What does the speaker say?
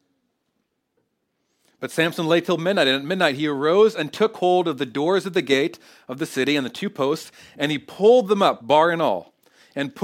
But Samson lay till midnight, and at midnight he arose and took hold of the doors of the gate of the city and the two posts, and he pulled them up, bar and all, and